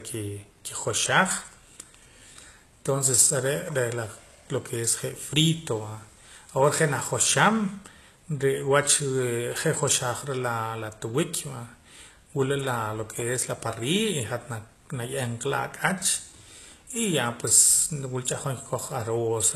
nkijoxaj tonces are' reh lo ke es je' frito va yawoor je' najoxam re' wach ree' je' joxajra la tiwik va wula laa lo ke es la parrilla hat na naye'eem qa laa ak'ach y ya pues wila ch'ahqon nkikoj aroos